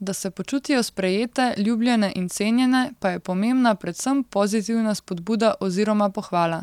Da se počutijo sprejete, ljubljene in cenjene, pa je pomembna predvsem pozitivna spodbuda oziroma pohvala.